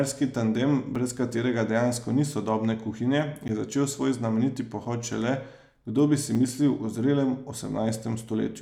tandem, brez katerega dejansko ni sodobne kuhinje, je začel svoj znameniti pohod šele, kdo bi si mislil, v zrelem osemnajstem stoletju.